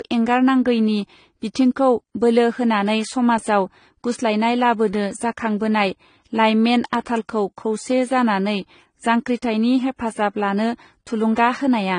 एंगार नांगैनि बिथिंखौ बोलो होनानै समाजाव गुस्लायनाय लाबोनो जाखांबोनाय लाइमेन आथालखौ खौसे जानानै जांखृथायनि हेफाजाब लानो थुलुंगा होनाया.